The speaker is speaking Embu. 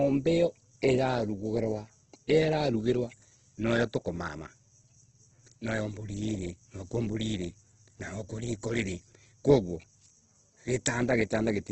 nyoma iyo irarugirwa, nwayo, tukumama. Nwayo mburi iri, nwakuo mburi iri, na nwakuo riko riri koguo, gitandu gitanda